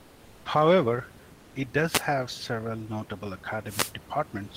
However, it does have several notable academic departments.